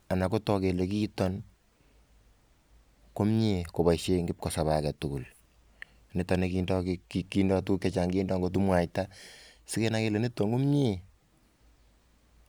ana kotok kele kiiton komie koboisien kipkosobe age tugul. Nitok ne kindo tuguk chechang, kindo ngotko mwaita. Sigenai kele niton komie